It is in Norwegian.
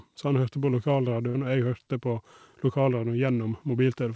Så han hørte på lokalradioen, og jeg hørte på lokalradioen gjennom mobiltelefonen,